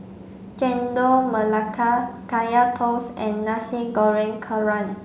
Chendol Melaka Kaya Toast and Nasi Goreng Kerang